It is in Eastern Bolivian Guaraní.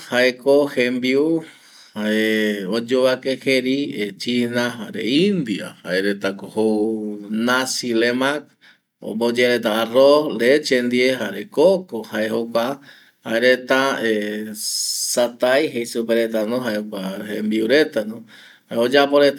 jae ko jembiu jae oyovake jeri china jare india jae reta ko jou nasilemac omboyea omboyea reta arroz leche ndie jare coco jae jokua jae reta satai jei supe reta no jae jokua jembiu reta no oyapo reta